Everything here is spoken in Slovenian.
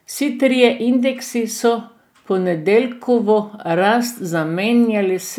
Vsi trije indeksi so ponedeljkovo rast zamenjali s